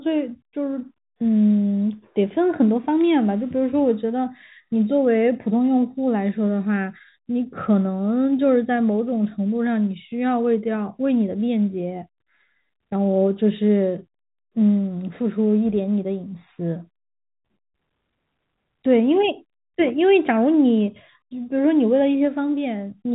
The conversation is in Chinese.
最就是，嗯，得分很多方面吧。就比如说，我觉得你作为普通用户来说的话，你可能就是在某种程度上，你需要为掉为你的便捷，然后就是，嗯，付出一点你的隐私。对，因为对，因为假如你，就比如说你为了一些方便，